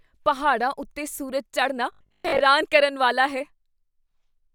ਪਹਾੜਾਂ ਉੱਤੇ ਸੂਰਜ ਚੜ੍ਹਨਾ ਹੈਰਾਨ ਕਰਨ ਵਾਲਾ ਹੈ।